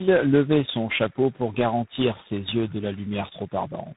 levait son chapeau pour garantir ses yeux de la lumière trop ardente.